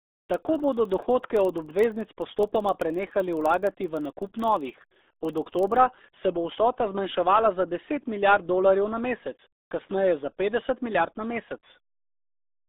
Tako bodo dohodke od obveznic postopoma prenehali vlagati v nakup novih, od oktobra se bo vsota zmanjševala za deset milijard dolarjev na mesec, kasneje za petdeset milijard na mesec.